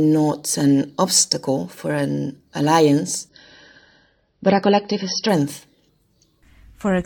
not an obstacle for an alliance, but a collective strength. For